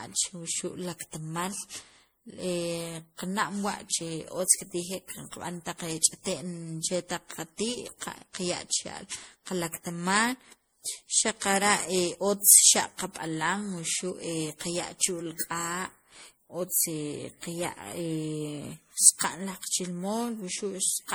wuxu' pi laktamaal qana'm wa' che otz kitijek qab'an ch'ite'in taq qa tii' qaya' chixa'l li laktamaal xaqara' otz xa' qab'alan wuxu' qaya' chu' li q'a' otz qaya' saqa'n laj qachilmool wuxu' saqa'n